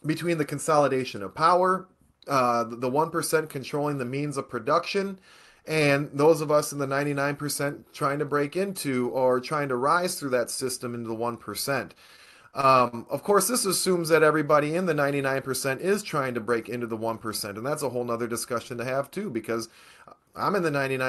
between the consolidation of power, uh, the 1% controlling the means of production, and those of us in the 99% trying to break into or trying to rise through that system into the 1%. Um, of course, this assumes that everybody in the 99% is trying to break into the 1%, and that's a whole nother discussion to have too, because I'm in the